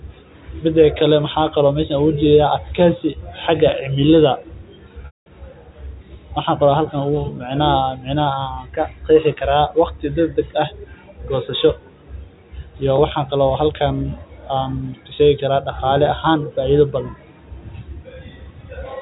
adjeysi xaga cimilada waqti dagdag ah iyo gosasha